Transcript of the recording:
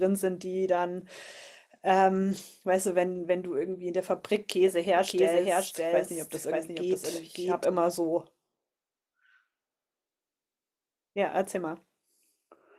sind, die dann ähm, weißt du, wenn wenn du irgendwie in der Fabrik Käse herstellst, ich weiß nicht, ob das irgendwie geht. Ich habe immer so ja, erzähl mal.